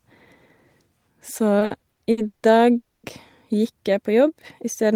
Så i dag gikk jeg på jobb istedenfor